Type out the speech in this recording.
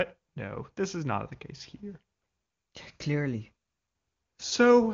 But no, this is not the case here. Clearly. So,